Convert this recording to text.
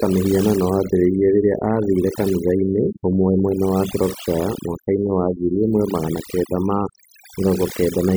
mĩhianano waambĩrĩirie rĩrĩa aathire kanitha-inĩ ũmwe mwena wa Shropshire 1998.